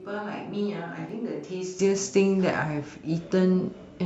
people like me uh I think the tastiest thing that I've eaten you